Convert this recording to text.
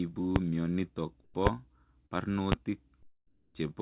neibuu mionitok poo parnotik chepoo